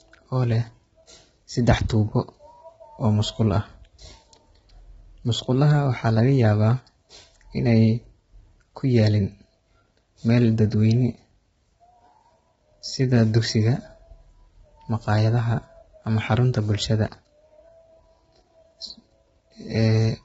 oo leh saddex tubo oo musqul ah. Musqulahaan waxaa laga yaabaa in aysan ku oolin meel daad weyn sida dugsiyada, maqaaxiyaha ama xarumaha bulshada.